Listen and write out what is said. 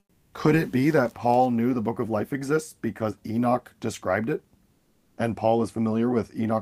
Could it be that Paul knew the Book of Life exists because Enoch described it? And Paul is familiar with Enoch's